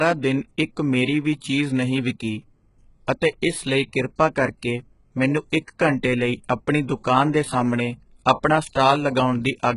ਦਿਨ ਇੱਕ ਮੇਰੀ ਵੀ ਚੀਜ਼ ਨਹੀਂ ਵਿਕੀ ਅਤੇ ਇਸ ਲਈ ਕਿਰਪਾ ਕਰਕੇ ਮੈਨੂੰ ਇੱਕ ਘੰਟੇ ਲਈ ਆਪਣੀ ਦੁਕਾਨ ਦੇ ਸਾਹਮਣੇ ਆਪਣਾ ਸਟਾਲ ਲਗਾਉਣ ਦੀ